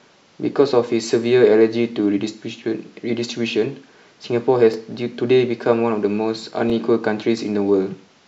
because of his severe allergy to redistribution redistribution Singapore has today become one of the most unequal countries in the world